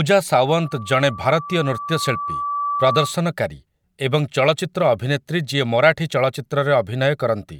ପୂଜା ସାୱନ୍ତ ଜଣେ ଭାରତୀୟ ନୃତ୍ୟଶିଳ୍ପୀ, ପ୍ରଦର୍ଶନକାରୀ ଏବଂ ଚଳଚ୍ଚିତ୍ର ଅଭିନେତ୍ରୀ ଯିଏ ମରାଠୀ ଚଳଚ୍ଚିତ୍ରରେ ଅଭିନୟ କରନ୍ତି ।